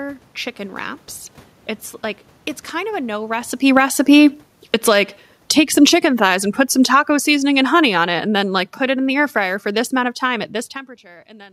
chicken wraps. It's like, it's kind of a no recipe recipe. It's like take some chicken thighs and put some taco seasoning and honey on it and then like put it in the air fryer for this amount of time at this temperature and then